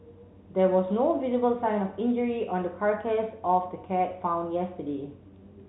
there was no visible sign of injury on the carcass of the cat found yesterday